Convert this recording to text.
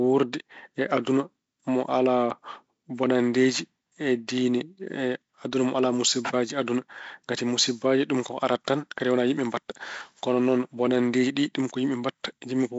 wuurde e aduna mo alaa bonnandeeji e diine aduna mo alaa musibbaaji aduna. Ngati musibbaaji ɗum ko ko arata tan kadi wonaa yimɓe mbaɗta. Kono noon bonnandeeji ɗi, ɗiin ko yimɓe mbaɗta. Njiɗmi ko